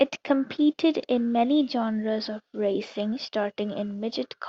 It competed in many genres of racing starting in Midget